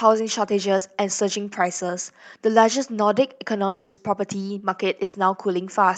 housing shortages and surging prices the largest Nordic economy's property market is now cooling fast